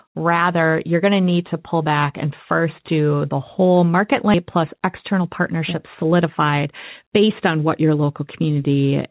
Rather, you're going to need to pull back and first do the whole market landscape plus external partnerships solidified based on what your local community